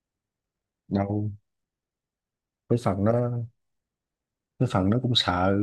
đâu cái phần đó cái phần nó cũng sợ